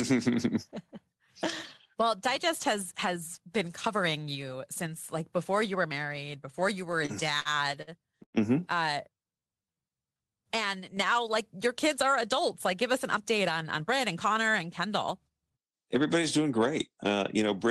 us. Well, Digest has has been covering you since like before you were married, before you were a mm. dad. Mm-hmm. Uh, and now like your kids are adults. Like give us an update on on Britt and Connor and Kendall. Everybody's doing great. Uh, you know, Britt